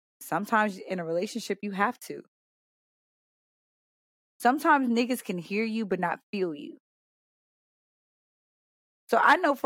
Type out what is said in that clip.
sometimes in a relationship you have to. Sometimes niggas can hear you but not feel you. So I know for